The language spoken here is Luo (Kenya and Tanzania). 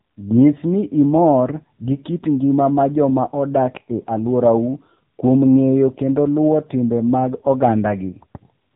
Nyis ni imor gi kit ngima mar joma odak e alworau kuom ng'eyo kendo luwo timbe mag ogandagi.